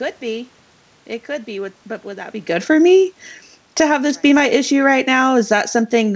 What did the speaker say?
could be. It could be, but would that be good for me? to have this be my issue right now? Is that something that